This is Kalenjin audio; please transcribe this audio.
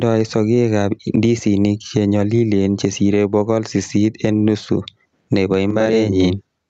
sogek ab ndisinik che nyolilen chesire bogol sisit en nusu nebo imbarenyin.